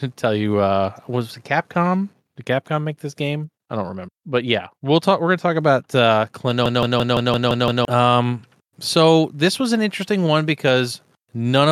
tell you, uh, was Capcom? Did Capcom make this game? I don't remember. But yeah, we'll talk. We're gonna talk about uh, Klonoa Um, so this was an interesting one because none